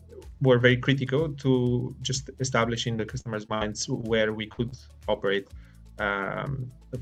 were very critical to just establishing the customers' minds where we could operate um,